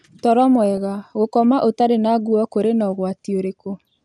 Toro mwega: Gũkoma ũtarĩ na ngũo kũrĩ na ũgwatĩ ũrĩkũ?